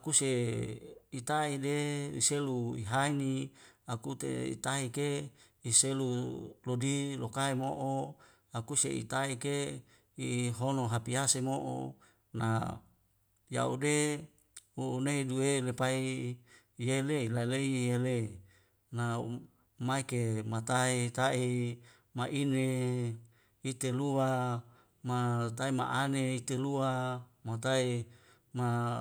Akuse itai de iselu ihaini akune itai ke iselu lodi lokai mo'o akuse itai ke i hono hapiase mo'o na yau de hu'unei duwe lepai yele lalei yele na mai ke matae ta'e maine itelua matae ma'ane itelua matae ma